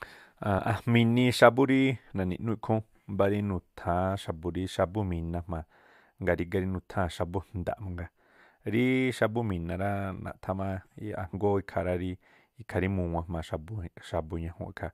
ajma̱ inii xábú rí na̱ni̱ꞌnúúꞌ ikhúún. Mbá rí nutháán xa̱bu̱ rí xábú mi̱na̱ꞌ jmaa, ngaa̱ rígá rí nutháa̱n xábú jnda̱ꞌ mangaa. Ríí xábú mi̱na̱ ráá, naꞌthá má rí ajngóó ikhaa rá rí ikhaa rí muwan jma̱a xa̱bu̱ ñajuunꞌ ikhaa